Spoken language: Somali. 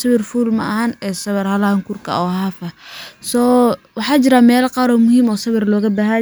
sawir full maahan halan kurka oo haf eh, so waxaa mela qar oo muhim oo sawir logabahanyahay,